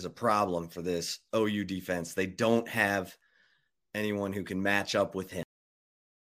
a problem for this OU defense. They don't have anyone who can match up with him